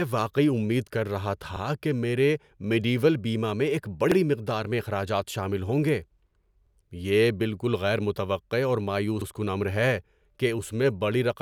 واقعی امید کر رہا تھا کہ میرے میڈی ویل بیمہ میں ایک بڑی مقدار میں اخراجات شامل ہوں گے۔ یہ بالکل غیر متوقع اور مایوس کن امر ہے کہ اس میں بڑی رقم